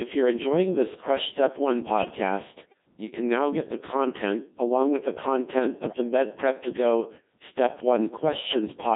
If you're enjoying this Crush Step 1 podcast, you can now get the content along with the content of the Med Prep to Go Step 1 Questions